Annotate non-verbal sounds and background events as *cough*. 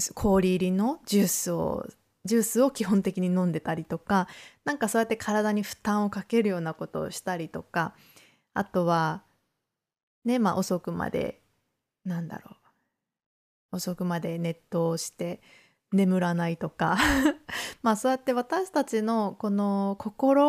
氷入りのジュースをジュースを基本的に飲んでたりとかなんかそうやって体に負担をかけるようなことをしたりとかあとはねまあ遅くまでなんだろう遅くまで熱湯をして眠らないとか *laughs* まあそうやって私たちのこの心